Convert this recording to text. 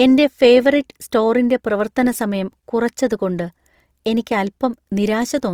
എന്‍റെ ഫേവറിറ്റ് സ്റ്റോറിന്‍റെ പ്രവർത്തനസമയം കുറച്ചതുകൊണ്ട് എനിക്ക് അൽപ്പം നിരാശ